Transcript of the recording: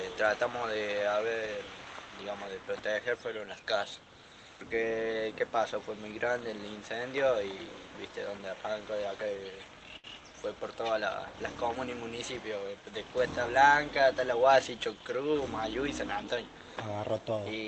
tratamos de haber, digamos, de proteger fueron las casas. Porque, ¿qué pasó? Fue muy grande el incendio y, viste, dónde arrancó de acá fue por todas las comunas y municipios, de Cuesta Blanca, Talahuasi, Chocruz, Mayú y San Antonio. Agarró todo. Y